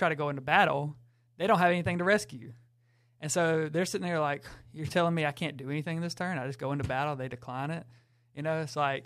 try to go into battle. They don't have anything to rescue. And so they're sitting there like, you're telling me I can't do anything this turn. I just go into battle. They decline it. You know, it's like,